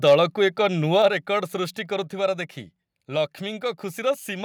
ଦଳକୁ ଏକ ନୂଆ ରେକର୍ଡ ସୃଷ୍ଟି କରୁଥିବାର ଦେଖି ଲକ୍ଷ୍ମୀଙ୍କ ଖୁସିର ସୀମା